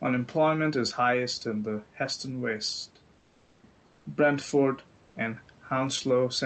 Unemployment is highest in the Heston West, Brentford and Hounslow